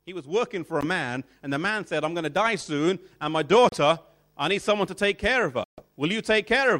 He was working for a man, and the man said, I'm going to die soon, and my daughter, I need someone to take care of her. Will you take care of